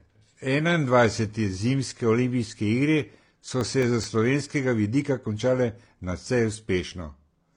Enaindvajsete zimske olimpijske igre so se s slovenskega vidika končale nadvse uspešno.